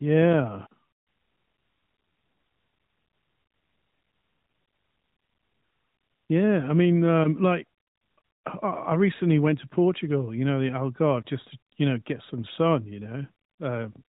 yeah, yeah. I mean, um, like I recently went to Portugal, you know, the Algarve, just to, you know, get some sun, you know, uh,